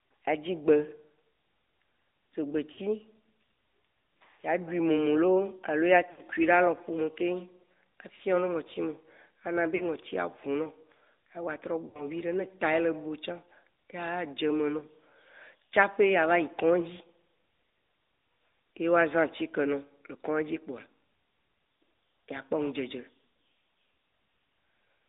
a dzi gbé, dzogbétsi. A ɖui mumu lo, alo a tsukui ɖo alɔƒome kéŋ, a fiɔ̃ ɖé Ŋɔtsi me. A na bé ŋɔtsi a ʋu nɔ̃. A gba trɔ viɖé. Né ta yé lé ɖu wo tsã, a dzé mé nɔ̃, TsaĎ a va yi kɔ̃dzi. Yé wa zã atshiké nɔ̃ lé kɔ̃dzi kpoa, yea kpɔ N'dzédzé.